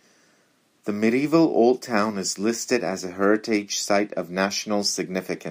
The medieval old town is listed as a heritage site of national significance.